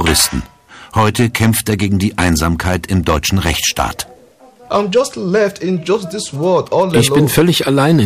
Terroristen. Heute kämpft er gegen die Einsamkeit im deutschen Rechtsstaat. Ich bin völlig allein in